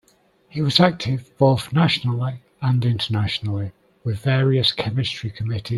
He was active both nationally and internationally with various chemistry committees